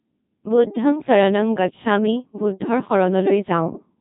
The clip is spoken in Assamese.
বুদ্ধং শৰণং গচ্ছামি বুদ্ধৰ শৰণলৈ যাওঁ